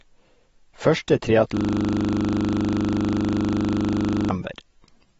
Første triatlon september.